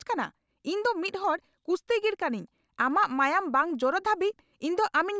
ᱠᱟᱱᱟ ? ᱤᱧ ᱫᱚ ᱢᱤᱫ ᱦᱚᱲ ᱠᱩᱥᱛᱤᱜᱤᱨ ᱠᱟᱹᱱᱟᱹᱧ ! ᱟᱢᱟᱜ ᱢᱟᱸᱭᱟᱸᱢ ᱵᱟᱝ ᱡᱚᱨᱚᱜ ᱫᱷᱟᱵᱤᱡ ᱤᱧ ᱫᱚ ᱟᱢᱤᱧ